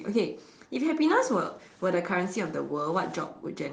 okay if happiness were were the currency of the world what job would